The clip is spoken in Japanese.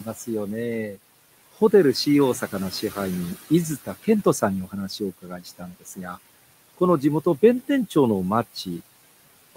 ますよね。ホテル C 大阪の支配人伊豆田健人さんにお話をお伺いしたんですがこの地元弁天町の町